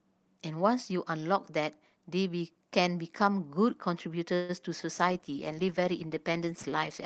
and once you unlock that they be can become good contributors to society and live very independent life